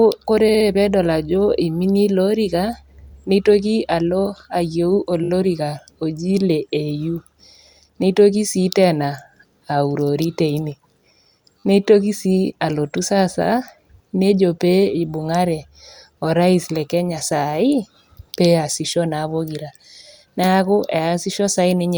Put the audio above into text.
ore pee edol ajo eiminie iloorika, neitoki alo ayieu olorika oji ele AU neitoki sii teena aurori teine, neitoki sii alotu saasa nejo pee eibung'are orais Le Kenya saai, peasisho naa pokira, neaku easisho saai ninye